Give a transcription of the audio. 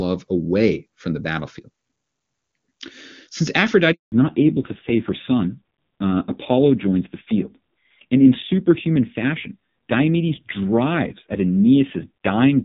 love away from the battlefield. Since Aphrodite not able to save her son, uh, Apollo joins the field, and in superhuman fashion, Diomedes drives at Aeneas's dying